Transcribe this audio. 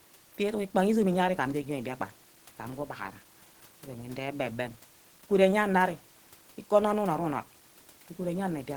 ifed adug ikpaha educk iyea ari ke ojoi biakpan, gamm ke ubaghara ari reme ke egbe-bem, kpor ayenne ari, kube onor-nor unord unord, ikpor ayenne